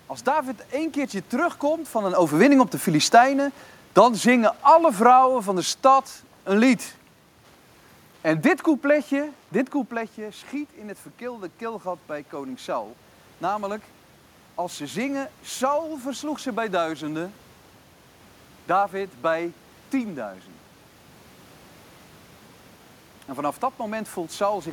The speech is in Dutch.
Als David één keertje terugkomt van een overwinning op de Filistijnen, dan zingen alle vrouwen van de stad een lied. En dit coupletje, dit coupletje schiet in het verkilde kilgat bij koning Saul. Namelijk, als ze zingen, Saul versloeg ze bij duizenden, David bij tienduizenden. En vanaf dat moment voelt Saul zich